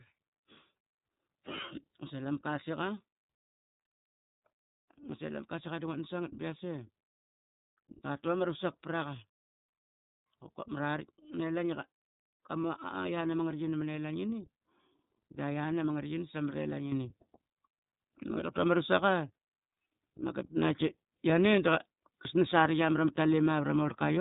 ngusel ama kasiqa. ngusel ama kasiqa duguat dan sangara biase d qatu aman rusak praqa ququap mra raitk ngnelaing ipa mu aiani ama ngritkini mnelaingini, magat da qatu ama rusaqa da yiane diqasnas araitki mrama tala pram orlka